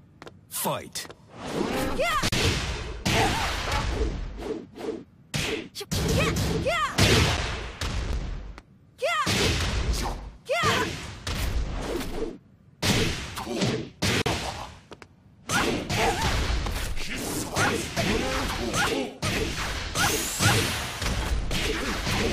Fight!